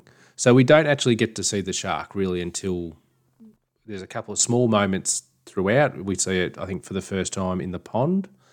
So we don't actually get to see the shark really until there's a couple of small moments throughout. We see it, I think, for the first time in the pond,